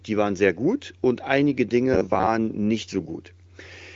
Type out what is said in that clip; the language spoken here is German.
die waren sehr gut und einige Dinge waren nicht so gut.